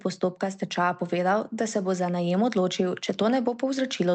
postopka stečaja povedal, da se bo za najem odločil, če to ne bo povzročilo